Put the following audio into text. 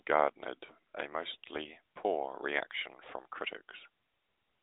garnered a mostly poor reaction from critics.